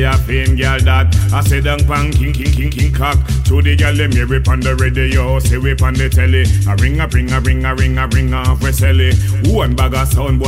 a fame gyal that. I say down pang king king king king cock. To the gyal them hear it on the radio, say we on the telly. A ring a ring a ring a ring a ring a for sell One bag of sound